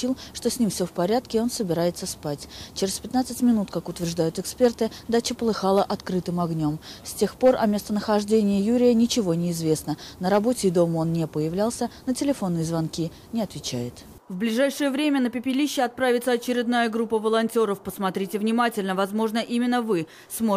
что с ним все в порядке, и он собирается спать. Через 15 минут, как утверждают эксперты, дача полыхала открытым огнем. С тех пор о местонахождении Юрия ничего не известно. На работе и дома он не появлялся, на телефонные звонки не отвечает. В ближайшее время на пепелище отправится очередная группа волонтеров. Посмотрите внимательно, возможно, именно вы сможете